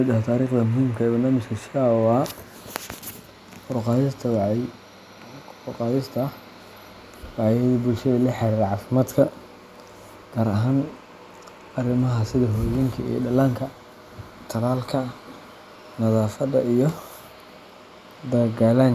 ah tariqda muhiimka ah barnamijka SHA oo ah kor uqadista dinacyada bulshada laxariira caafimaadka gaar ahan arimaha sida muhiimka ee dhalanka talalka, nadaafado iyo dagaalanka